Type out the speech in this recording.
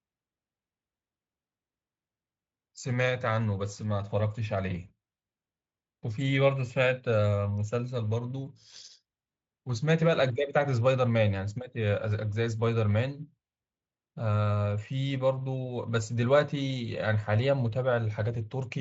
سمعت عنه بس ما اتفرجتش عليه وفي برضه سمعت آه، مسلسل برضه وسمعت بقى الأجزاء بتاعت سبايدر مان يعني سمعت أجزاء سبايدر مان آه في برضه بس دلوقتي يعني حاليا متابع الحاجات التركي